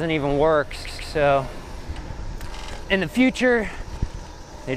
even work. So in the future, they